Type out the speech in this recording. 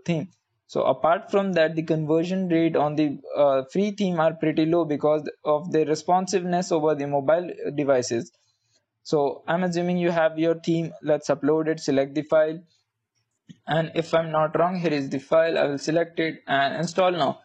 theme so apart from that the conversion rate on the uh, free theme are pretty low because of their responsiveness over the mobile devices so i'm assuming you have your theme let's upload it select the file and if I'm not wrong here is the file I will select it and install now